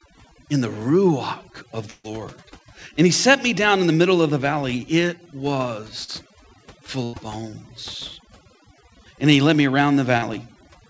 in the ruach of the Lord and he set me down in the middle of the valley. It was full of bones. And he led me around the valley,